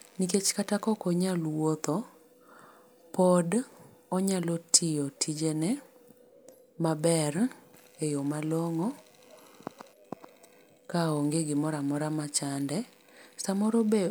Nikech kata ka ok onyal wuotho, pod onyalo tiyo tijene maber e yo malong'o, ka onge gimoro amora machande. Samoro be